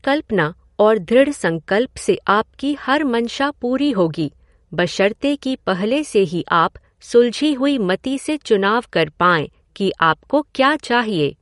कल्पना और दृढ़ संकल्प से आपकी हर मंशा पूरी होगी, बशर्ते कि पहले से ही आप सुलझी हुई मति से चुनाव कर पाएँ कि आपको क्या चाहिए।